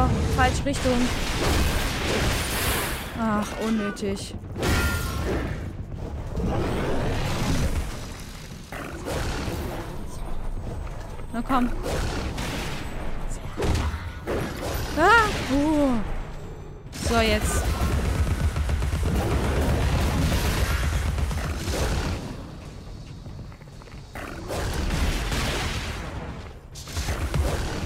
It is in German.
falsche Richtung. Ach, unnötig. Na komm. Ah, uh. So, jetzt.